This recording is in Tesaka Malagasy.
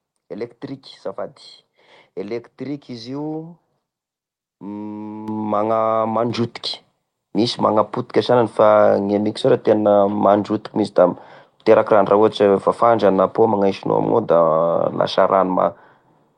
elektrika zafady, elektrika izy io mana- mandrotiky! Misy magnapotiky e sagnany fa gne mixeur tegna mandrotiky mihinsy da miteraky rano, raha ohatra hoe: vafandra na pôma gnaisignao amignao da lasa rano